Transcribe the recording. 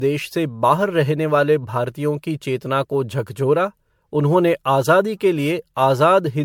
देश से बाहर रहने वाले भारतीयों की चेतना को झकझोरा, उन्होंने आज़ादी के लिए आज़ाद हिन्द